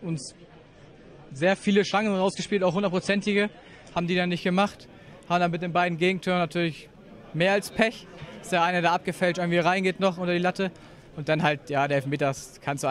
uns sehr viele Chancen rausgespielt, auch hundertprozentige, haben die dann nicht gemacht, haben dann mit den beiden Gegentören natürlich mehr als Pech. Ist der eine der abgefälscht irgendwie reingeht noch unter die Latte. Und dann halt, ja, der Elfmeter, das kannst du